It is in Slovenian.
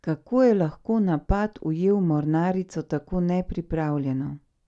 Kako je lahko napad ujel mornarico tako nepripravljeno?